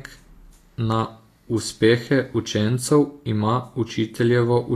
na uspehe učencev ima učiteljevo